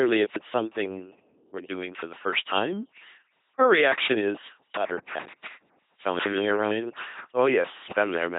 if it's something we're doing for the first time, our reaction is utter panic. Sound familiar, Ryan? oh, yes. Been there